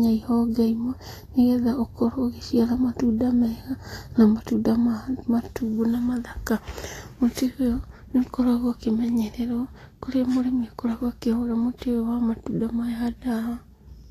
ihonge imwe, nĩgetha ũkorwo ũgĩciara matunda mega, na matunda matune mathaka. Mũtĩ ũyũ nĩũkoragwo ũkĩmenyererwo, kũrĩa mũrĩmi akoragwo akĩhũra mũtĩ ũyũ wa matunda maya ndawa.